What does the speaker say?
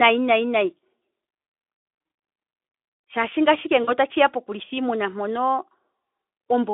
nayi, shaashi ta tshiya poku litha iimuna mponooo, ombwa